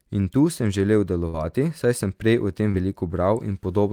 In tu sem želel delovati, saj sem prej o tem veliko bral in podobno.